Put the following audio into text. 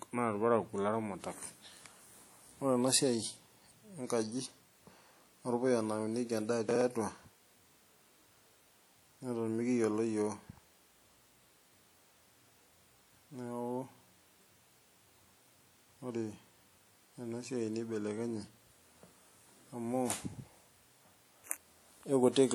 naa ilparakuo le ramatare. ore ena siai enkaji orpuya naunieki endaa tiatua neton mikiyiolo yiok, neeku ore ena siai neibelekenye amu eikutik